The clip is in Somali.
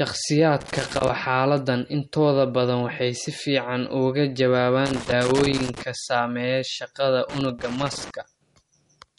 Shakhsiyaadka qaba xaaladaan intooda badan waxay si fiican uga jawaabaan daawooyinka saameeya shaqada unugga masska.